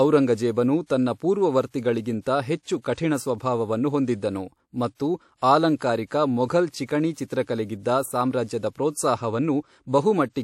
ಔರಂಗಜೇಬನು ತನ್ನ ಪೂರ್ವವರ್ತಿಗಳಿಗಿಂತ ಹೆಚ್ಚು ಕಠಿಣ ಸ್ವಭಾವವನ್ನು ಹೊಂದಿದ್ದನು, ಮತ್ತು ಆಲಂಕಾರಿಕ ಮೊಘಲ್ ಚಿಕಣಿಚಿತ್ರಕಲೆಗಿದ್ದ ಸಾಮ್ರಾಜ್ಯದ ಪ್ರೋತ್ಸಾಹವನ್ನು ಬಹುಮಟ್ಟಿಗೆ